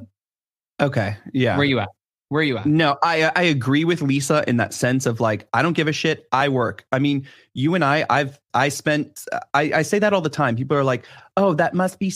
okay. Yeah, where you at? Where are you at? No, I I agree with Lisa in that sense of like I don't give a shit. I work. I mean, you and I, I've I spent I, I say that all the time. People are like, oh, that must be